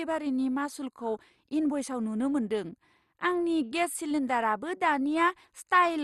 देलिभारिनि मासुलखौ इनभ'इसआव नुनो मोनदों। आंनि गेस सिलिन्डारआबो दानिया स्टाइलआव